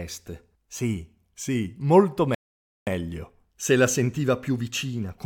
Trieste. Sì, sì, molto meglio. Se la sentiva più vicina,